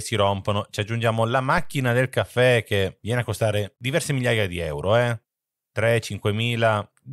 si rompono, ci aggiungiamo la macchina del caffè che viene a costare diverse migliaia di euro, eh? 3-5 mila,